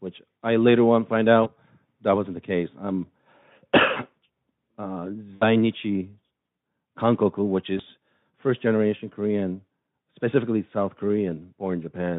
which I later on find out that wasn't the case. I'm uh, Zainichi Kankoku, which is first generation Korean, specifically South Korean, born in Japan,